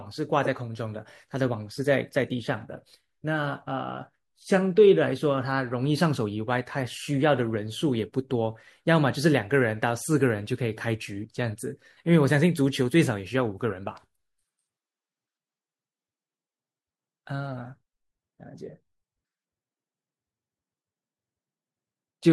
是挂在空中的，它的网是在在地上的。那呃，相对来说，它容易上手以外，它需要的人数也不多，要么就是两个人到四个人就可以开局这样子。因为我相信足球最少也需要五个人吧。啊，了解，就